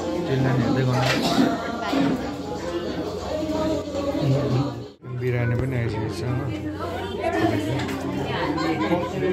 त्यो नानी हेर्दै गर्नु बिरयानी पनि आइसकेको छ